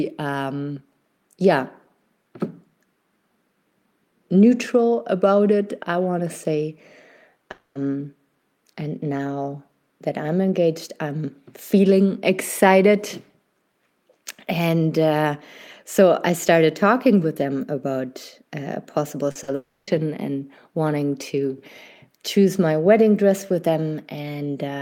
um, yeah, neutral about it, I want to say. Um, and now that I'm engaged, I'm feeling excited and uh, so I started talking with them about a uh, possible celebration and wanting to choose my wedding dress with them. And uh,